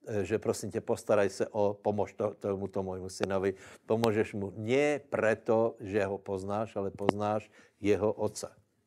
že prosím tě, postaraj se o pomož to, tomuto mojemu synovi. Pomůžeš mu ne proto, že ho poznáš, ale poznáš jeho otce.